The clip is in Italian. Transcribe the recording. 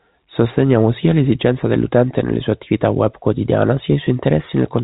Sosteniamo sia le esigenze dell’utente nella sua attività web quotidiana sia i suoi interessi nel